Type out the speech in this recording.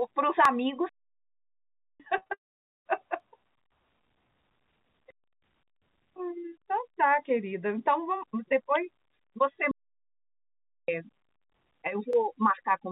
para os amigos, Então tá, querida. Então vamos, depois você eu vou marcar com